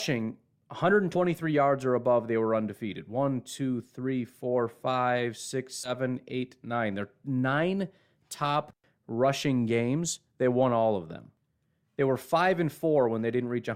rushing 123 yards or above, they were undefeated. One, two, three, four, five, six, seven, eight, nine. They're nine top rushing games. They won all of them. They were five and four when they didn't reach